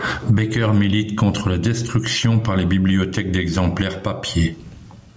Baker milite contre la destruction par les bibliothèques d'exemplaires papier.